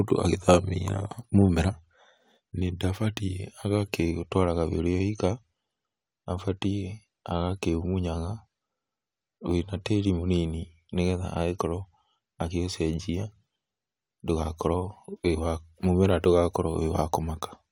mũndũ agĩthamĩa mũmera ndagĩbatiĩ agagĩtwara we ĩka abatiĩ agakĩmũnya wĩna tarĩ mũnĩnĩ nĩgetha agĩkorwo agĩũncenjĩa ndũgakorwo wĩ wa mũmera mũmera ndũgakorwo wĩ wa kũmaka